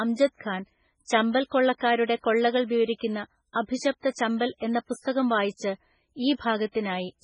അംജദ് ഖാൻ, ചമ്പൽ കൊള്ളക്കാരുടെ കൊള്ളകൾ വിവരിക്കുന്ന അഭിശപ്ത ചമ്പൽ എന്ന പുസ്തകം വായിച്ച് ഈ ഭാഗത്തിനായി